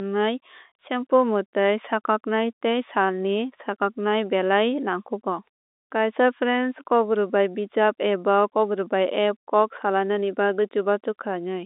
shampoo mwtai swkaknai tei salni swkaknai belai nangkukgo. Kaisa French kokrwbai bijap eba kokrwbai app kok salainani bagwi chubachu khlainai.